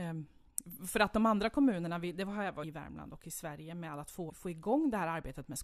eh, för att de andra kommunerna, det här var i Värmland och i Sverige med att få, få igång det här arbetet med